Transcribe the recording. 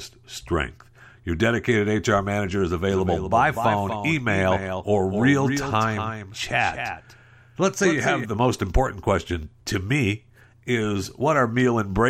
strength. Your dedicated HR manager is available by phone, email, or real time chat. Let's say you have the most important question to me is what are meal and break